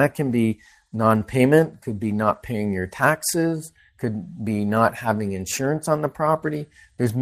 that can be non payment, could be not paying your taxes, could be not having insurance on the property. There's